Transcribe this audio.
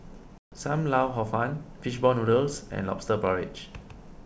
Sam Lau Hor Fun Fish Ball Noodles and Lobster Porridge